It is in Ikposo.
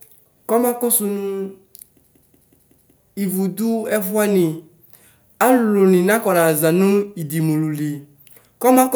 koma kosʋ ivʋ dʋ ɛfuɛni alʋlʋ nɩ nakɔnaza nʋ idi mʋlʋli kɔmakɔsʋ